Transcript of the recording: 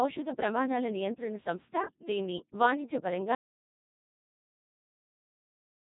ఔషద ప్రమాణాల నియంత్రణ సంస్థ దీన్ని వాణిజ్యపరంగా